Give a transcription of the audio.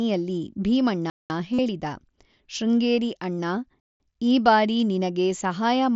ಧ್ವನಿಯಲ್ಲಿ ಭೀಮಣ್ಣ ಹೇಳಿದ, ಶೃಂಗೇರಿ ಅಣ್ಣಾ, ಈ ಬಾರಿ ನಿನಗೆ ಸಹಾಯ